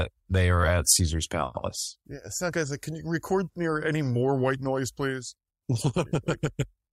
they are at Caesar's Palace. Yeah, it's not guys like, can you record near any more white noise, please? like,